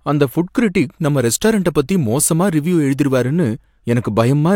அந்த food critic நம்ம restaurant பத்தி மோசமா ரிவ்யூ எழுதிருவாருன்னு எனக்கு பயமா